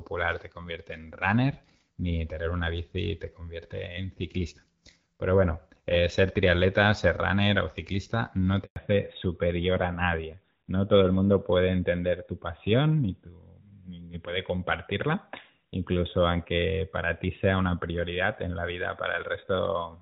popular te convierte en runner, ni tener una bici te convierte en ciclista. Pero bueno, eh, ser triatleta, ser runner o ciclista no te hace superior a nadie. No todo el mundo puede entender tu pasión ni, puede compartirla, incluso aunque para ti sea una prioridad en la vida para el resto,